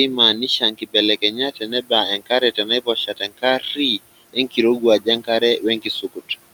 keimaanisha nkibelekenyat teneba enkare tenaiposha tenkari enkirowuaj enkare wenkisukut.